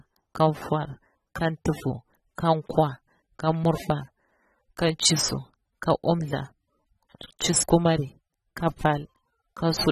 kan nfor, kan ntufu, kan nkwa, ka murfa, kan ncisu ka umthla, nciskumari, ka pal, ka suɗa,